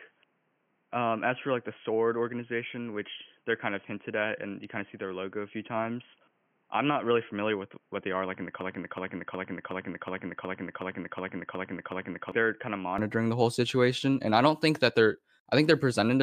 um, as for like the SWORD organization, which they're kind of hinted at, and you kind of see their logo a few times. I'm not really familiar with what they are like in the they're kind of monitoring the whole situation. And I don't think that they're, I think they're presented